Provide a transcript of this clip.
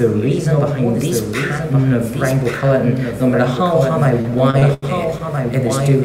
of you know what is the reason behind this pattern of rainbow color and no matter how hard I wipe it, it is still